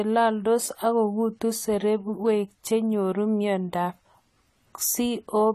chelaldos akong'utu seberiikchenyoru miondo ab